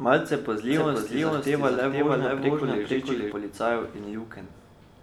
Malce pazljivosti zahteva le vožnja prek ležečih policajev in lukenj.